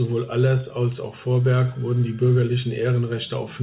Sowohl Allers als auch Vorberg wurden die bürgerlichen Ehrenrechte auf